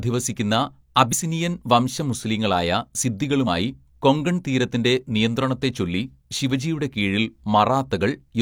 അധിവസിക്കുന്ന അബിസിനിയൻ വംശ മുസ്ലീങ്ങളായ സിദ്ദികളുമായി, കൊങ്കൺതീരത്തിൻ്റെ നിയന്ത്രണത്തെച്ചൊല്ലി ശിവജിയുടെ കീഴിൽ മറാത്തകൾ